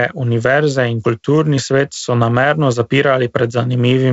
univerze in kulturni svet so namerno zapirali pred zanimivimi